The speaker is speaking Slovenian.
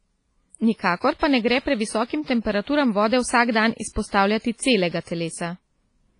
Nikakor pa ne gre previsokim temperaturam vode vsak dan izpostavljati celega telesa.